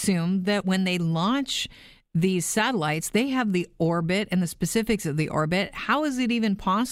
assume that when they launch these satellites, they have the orbit and the specifics of the orbit. How is it even